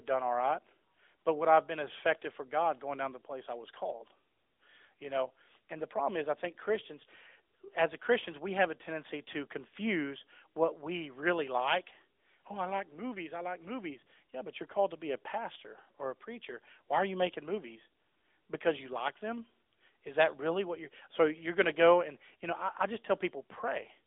done all right but would i have been effective for god going down the place i was called you know and the problem is i think christians as a christians we have a tendency to confuse what we really like Oh, I like movies. I like movies. Yeah, but you're called to be a pastor or a preacher. Why are you making movies? Because you like them? Is that really what you're? So you're going to go and, you know, I, I just tell people pray.